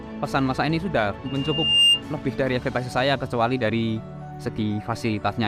pesan masa ini sudah mencukup lebih dari ekspektasi saya kecuali dari segi fasilitasnya